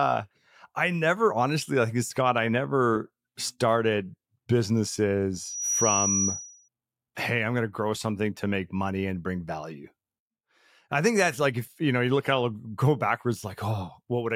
uh I never honestly like Scott, I never started businesses from hey, I'm gonna grow something to make money and bring value. I think that's like if you know you look how go backwards, like oh, what would